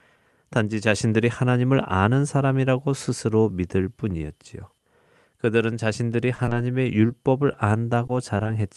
단지 자신들이 하나님을 아는 사람이라고 스스로 믿을 뿐이었지요. 그들은 자신들이 하나님의 율법을 안다고 자랑했지만